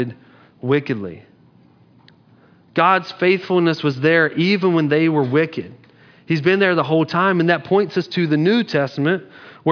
wickedly. God's faithfulness was there even when they were wicked. He's been there the whole time, and that points us to the New Testament, where